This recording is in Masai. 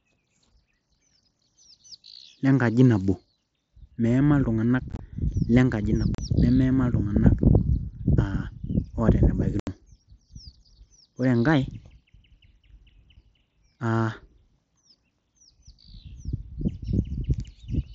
lengaji nabo meema iltung'anak lenkaji nabo nemeema iltung'anak aa oota enebaikino ore enkae aa .